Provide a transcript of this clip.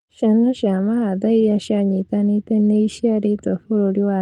Cĩana cia mahatha iria cianyitanĩte nĩ iciaretwo bũrũri wa